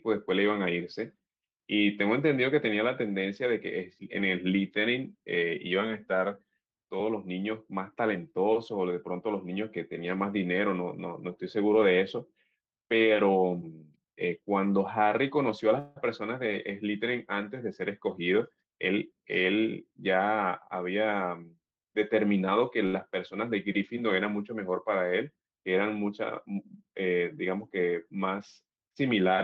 de escuela iban a irse. Y tengo entendido que tenía la tendencia de que es- en el Slytherin eh, iban a estar todos los niños más talentosos o de pronto los niños que tenían más dinero, no, no, no estoy seguro de eso, pero eh, cuando Harry conoció a las personas de Slytherin antes de ser escogido, él, él ya había determinado que las personas de Gryffindor eran mucho mejor para él, que eran muchas, digamos que más similares